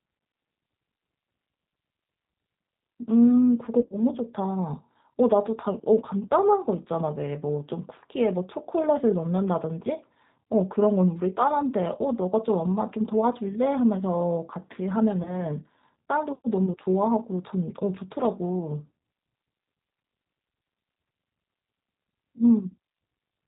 음, 그거 너무 좋다. 어, 나도 다, 어, 간단한 거 있잖아. 왜, 뭐, 좀 쿠키에 뭐 초콜릿을 넣는다든지? 어, 그런 건 우리 딸한테, 어, 너가 좀 엄마 좀 도와줄래? 하면서 같이 하면은 딸도 너무 좋아하고 참, 어, 좋더라고. 응,